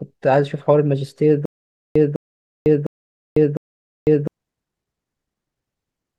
كنت عايز اشوف حوار الماجستير ده